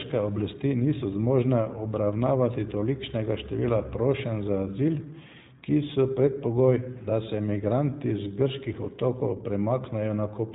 Grške oblasti niso zmožne obravnavati tolikšnega števila prošenj za azil, ki so predpogoj, da se migranti z grških otokov premaknejo na